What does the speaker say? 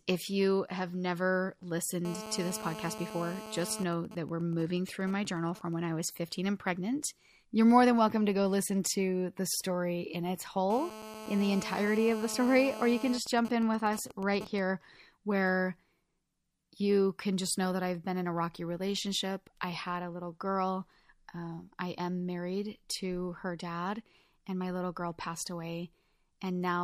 if you have never listened to this podcast before, just know that we're moving through my journal from when I was 15 and pregnant. You're more than welcome to go listen to the story in its whole, in the entirety of the story, or you can just jump in with us right here where you can just know that I've been in a rocky relationship. I had a little girl. Um, I am married to her dad, and my little girl passed away, and